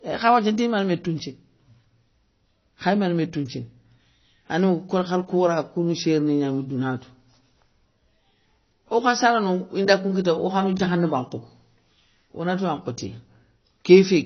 kha wathia nti yiman mé tounthini, khayimane mé tounthini, ane mougou kone khar kou wara, kou ni sér ni gna ama douna tou, okha sarano inda koun kita okha no diakhanaba nkhobo, onato yankhotiya, kéfé